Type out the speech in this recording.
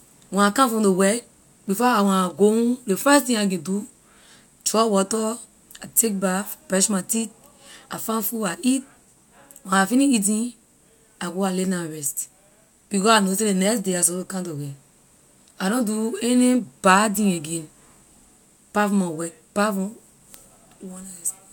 when I come from to work before I when I go home ley first thing I can do draw water I take bath brush my teeth I find food I eat when I finish eating I go I lay down I rest because I know say ley next day I suppose to come to work I don’t do anything bad thing again part from my work part from